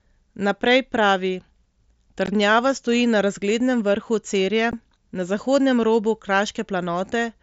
Naprej pravi: 'Trdnjava stoji na razglednem vrhu Cerje, na zahodnem robu kraške planote,